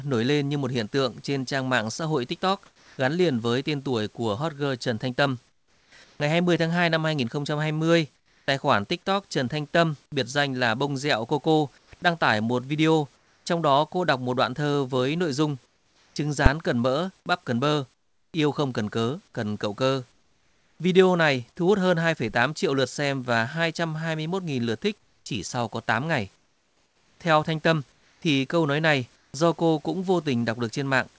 nổi lên như một hiện tượng trên trang mạng xã hội TikTok gắn liền với tên tuổi của hot girl Trần Thanh Tâm. Ngày 20 tháng 2 năm 2020, tài khoản TikTok Trần Thanh Tâm, biệt danh là Bông Dẹo Coco, đăng tải một video, trong đó cô đọc một đoạn thơ với nội dung Trứng rán cần mỡ, bắp cần bơ, yêu không cần cớ, cần cậu cơ. Video này thu hút hơn 2,8 triệu lượt xem và 221.000 lượt thích chỉ sau có 8 ngày. Theo Thanh Tâm thì câu nói này do cô cũng vô tình đọc được trên mạng,